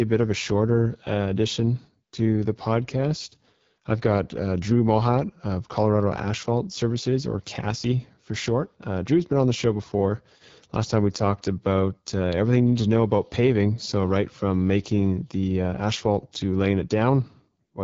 a bit of a shorter uh, edition to the podcast. I've got uh, Drew Mohat of Colorado Asphalt Services, or Cassie for short. Uh, Drew's been on the show before. Last time we talked about uh, everything you need to know about paving. So, right from making the uh, asphalt to laying it down,